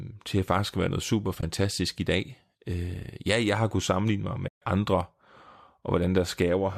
til at faktisk være noget super fantastisk i dag. Øh, ja, jeg har kunnet sammenligne mig med andre, og hvordan deres gaver har